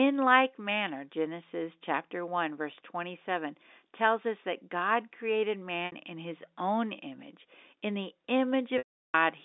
In like manner, Genesis chapter 1, verse 27 tells us that God created man in his own image. In the image God,